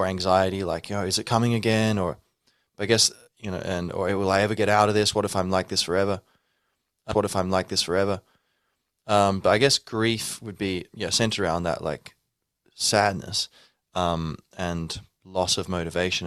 anxiety, like, you know, is it coming again? Or I guess, you know, and, or will I ever get out of this? What if I'm like this forever? Um, but I guess grief would be yeah centered around that like sadness um, and loss of motivation